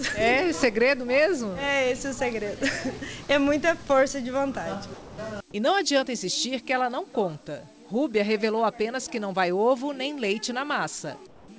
É segredo mesmo? É esse o segredo. É muita força de vontade. E não adianta insistir que ela não conta. Rúbia revelou apenas que não vai ovo nem leite na massa.